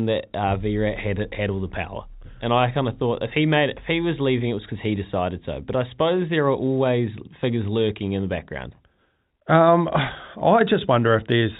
that uh, Virat had, had all the power. And I kind of thought if he made if he was leaving, it was because he decided so. But I suppose there are always figures lurking in the background. Um, I just wonder if there's